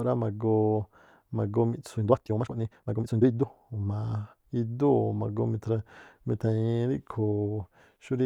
rá, ma̱goo mi̱ꞌtsu indóó a̱tiu̱un má xkhua̱ꞌnii rá, ma̱goo mi̱ꞌtsu indóó jma̱a idú o̱ ma̱goo mithra- mithañi̱i rí̱khu̱ o̱ xúrí